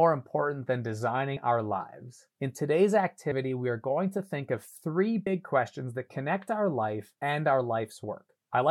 important than designing our lives? In today's activity, we are going to think of three big questions that connect our life and our life's work. I like